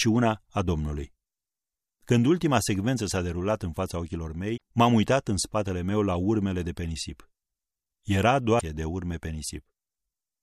una a Domnului. Când ultima secvență s-a derulat în fața ochilor mei, m-am uitat în spatele meu la urmele de pe nisip. Era doar de urme pe nisip.